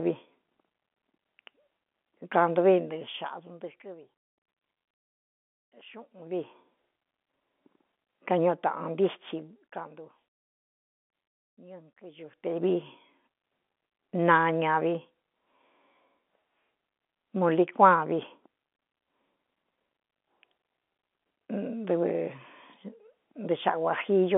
kāndu vi nɨɨ xaꞌdundɨ̄kɨ́ vi xúꞌūn vi kañuꞌu taꞌan ntíchi kantu ñɨɨkɨ cute i vi naña vi muuli cuaan vivɨ ntɨɨ xa guā jiyu